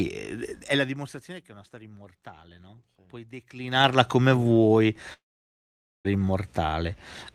è la dimostrazione che è una storia immortale, no? Sì. Puoi declinarla come vuoi, immortale.